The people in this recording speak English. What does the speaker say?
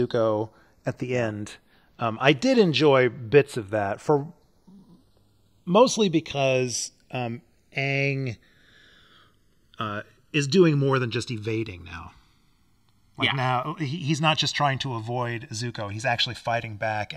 Zuko at the end, um, I did enjoy bits of that for mostly because um, Aang uh, is doing more than just evading now. Like yeah. now, he, he's not just trying to avoid Zuko. He's actually fighting back,